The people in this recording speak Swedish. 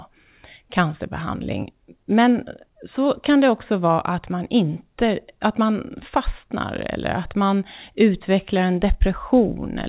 cancerbehandling. Men så kan det också vara att man inte, att man fastnar eller att man utvecklar en depression